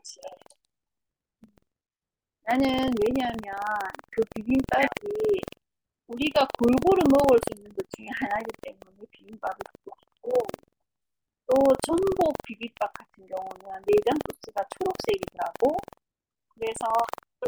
나는 왜냐하면 그 비빔밥이 우리가 골고루 먹을 수 있는 것 중에 하나이기 때문에 비빔밥을 좋아하고, 또 전복 비빔밥 같은 경우는 내장 소스가 초록색이더라고. 그래서